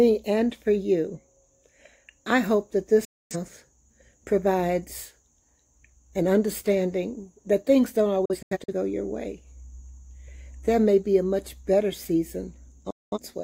me and for you. I hope that this month provides an understanding that things don't always have to go your way. There may be a much better season its